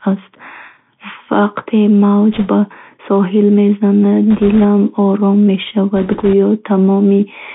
аст. Вақте мавҷ ба соҳил мезанад, дилам ором мешавад, гӯё тамоми